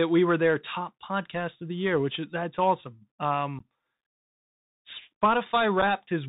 we were their top podcast of the year, which is that's awesome. Um, Spotify Wrapped is